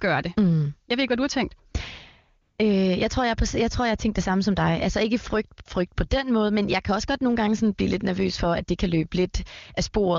gøre det. Mm. Jeg ved ikke, hvad du har tænkt. Øh, jeg, tror, jeg, på, jeg tror, jeg har tænkt det samme som dig. Altså ikke frygt, frygt på den måde, men jeg kan også godt nogle gange sådan blive lidt nervøs for, at det kan løbe lidt af sporet,